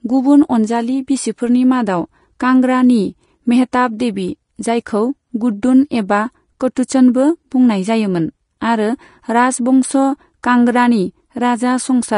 गुबुन अनजालि बिसिफोरनि मादाव कांगड़ानि मेहताब देवी, जायखौ गुड्डन एबा कटोचनबो बुंनाय जायोमोन आरो राज बंस', कांगड़ानि राजा संसार